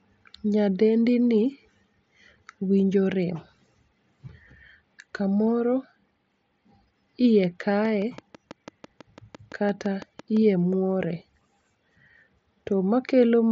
Nyadendini winjo rem, kamoro iye kaye, kata iye muore. To makelo